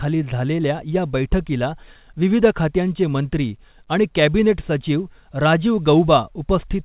झालेल्या या बैठकीला विविध खात्यांचे मंत्री आणि कॅबिनेट सचिव राजीव गऊबा उपस्थित